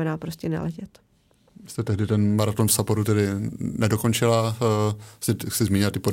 prostě neletět jste tehdy ten maraton v Saporu tedy nedokončila. Eh, chci, chci zmínit, ty